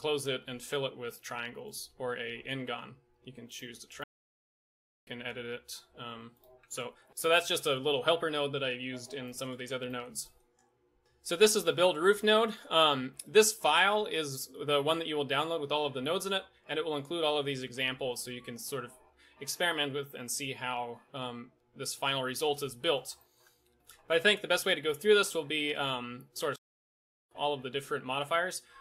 close it, and fill it with triangles or a n-gon. You can choose to triangulate can edit it um, so, so that's just a little helper node that I've used in some of these other nodes. So this is the build roof node. Um, this file is the one that you will download with all of the nodes in it, and it will include all of these examples so you can sort of experiment with and see how um, this final result is built. But I think the best way to go through this will be um, sort of all of the different modifiers.